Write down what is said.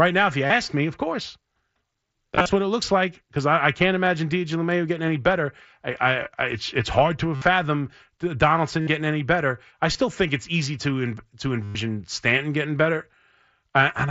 right now, if you ask me, of course. That's what it looks like because I, I, can't imagine DJ LeMahieu getting any better. I, I, it's it's hard to fathom Donaldson getting any better. I still think it's easy to to envision Stanton getting better, uh, and